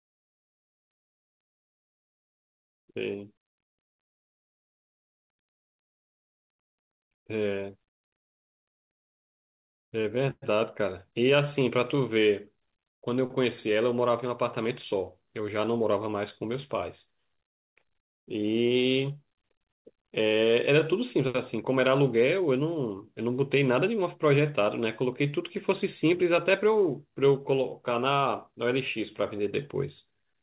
É, é, é verdade, cara. E assim, pra tu ver, quando eu conheci ela, eu morava em um apartamento só. Eu já não morava mais com meus pais. E é, era tudo simples, assim, como era aluguel, eu não, eu não botei nada de novo projetado, né? Coloquei tudo que fosse simples, até para eu, para eu colocar na, na OLX para vender depois.